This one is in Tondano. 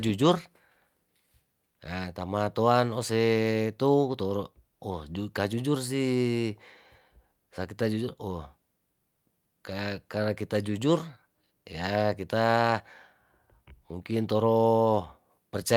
jujur tamatoan ose tou, kutoro' ohh kajujur si sakita jujur ohh ka karna kita jujur ya kita mungkin toro percaya